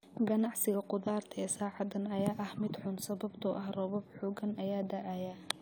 Ganacsiga qudarta ee saacadan ayaa ah mid xun sababtoo ah roobabka xooggan ee da'aya.